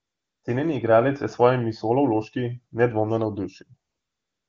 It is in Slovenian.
Cenjeni igralec je s svojimi solovložki nedvomno navdušil.